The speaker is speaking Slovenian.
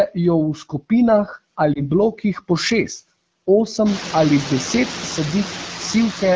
jo v skupinah ali blokih po šest, osem ali deset sadik sivke